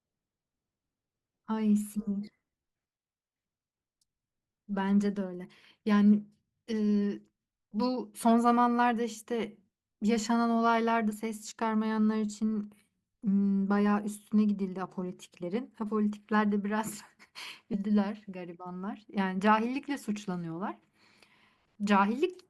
Ay sinir. Bence de öyle. Yani e, Bu son zamanlarda işte yaşanan olaylarda ses çıkarmayanlar için m, bayağı üstüne gidildi apolitiklerin. Apolitikler de biraz üzüldüler garibanlar. Yani cahillikle suçlanıyorlar. Cahillikten